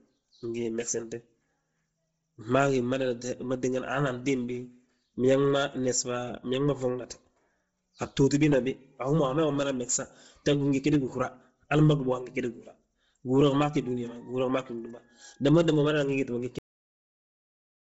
ngi mmegsinte, gmaa gi mada, hana antimbi, biñaŋ ma nesba, biñaŋ ma fuuŋnate, a btooti biindi ma bi, a hú ma, awu ma umada megsa. Te gin gegegin gihúra, hali mbagi bów a gingegegin gihúra, gihúra gi maa ggí dúniyaa ma, gihúra gmaa ggi gdúba; Danbo danba umada gi gintin mo, gegedi gihúri